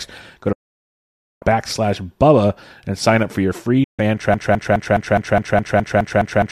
go to backslash Bubba and sign up for your free Fantrax Fantrax